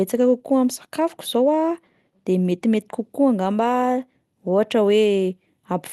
betsaka kokoa amin'ny sakafoko zao a, de metimety kokoa angamba ohatra hoe